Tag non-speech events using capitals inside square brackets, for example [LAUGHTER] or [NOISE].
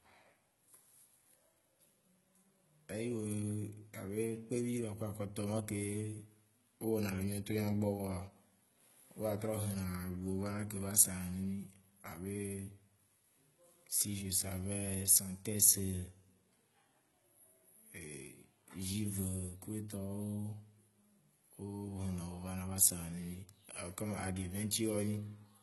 Eyiwo abe kpevi gbaku akɔtɔ ma, keye owɔna le mia ŋ'tɔ miagbɔ woa, o gba trɔ hĩna bubuwo vana keŋ va sana ne mi abe si je savais, santex, [HESITATION] giv ku etɔwo, o hĩnawo vana va sana ne mi. [HESITATION] aɖi ʋetsi woa wó nyi